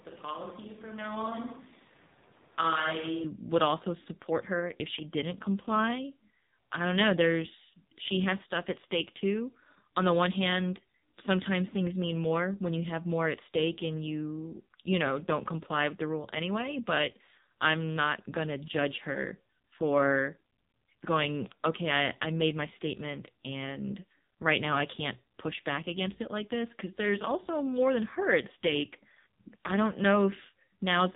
the policy from now on. I would also support her if she didn't comply. I don't know, there's she has stuff at stake too. On the one hand, sometimes things mean more when you have more at stake and you, you know, don't comply with the rule anyway, but I'm not gonna judge her for going, okay, I, I made my statement and right now I can't push back against it like this because there's also more than her at stake. I don't know if now is